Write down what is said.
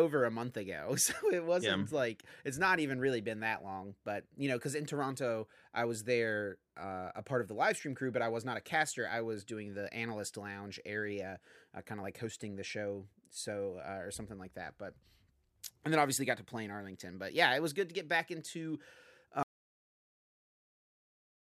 over a month ago. So it wasn't yeah. like it's not even really been that long. But you know, because in Toronto, I was there uh, a part of the live stream crew, but I was not a caster. I was doing the analyst lounge area, uh, kind of like hosting the show, so uh, or something like that. But and then obviously got to play in Arlington. But yeah, it was good to get back into